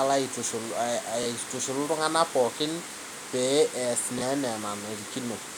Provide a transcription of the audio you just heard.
alaitushulu iltunganak pookin pee ees naa ena enarikino